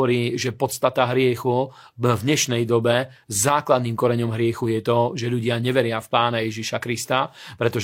hovorí, že podstata hriechu v dnešnej dobe základným koreňom hriechu je to, že ľudia neveria v Pána Ježiša Krista, pretože